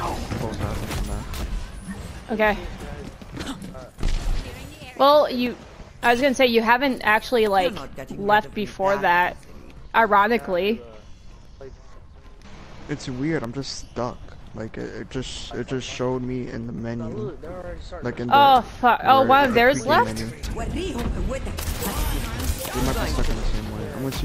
that. Okay. Well, you. I was gonna say you haven't actually like left before that. Ironically. It's weird. I'm just stuck. Like it, it just it just showed me in the menu. Like in the. Oh fuck! Oh wow, there's left. Menu. We might be stuck in the same way. I'm gonna see